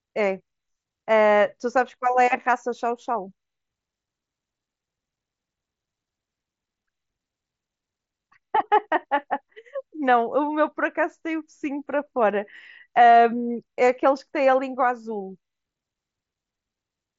é. Ah, tu sabes qual é a raça Chow Chow? Não, o meu por acaso tem o focinho para fora. Ah, é aqueles que têm a língua azul.